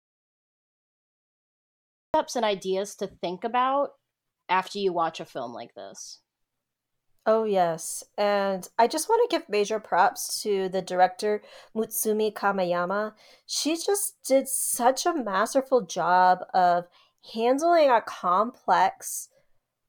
concepts and ideas to think about after you watch a film like this. Oh, yes. And I just want to give major props to the director, Mutsumi Kanayama. She just did such a masterful job of handling a complex